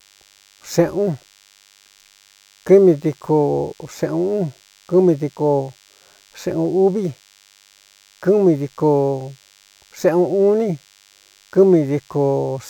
sēꞌun kɨmi diko seꞌūꞌun kɨmi diko xeꞌꞌun uví kɨmi diko seꞌꞌun uini kɨ mi diko